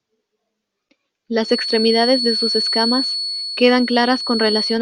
Las extremidades de sus escamas quedan claras con relación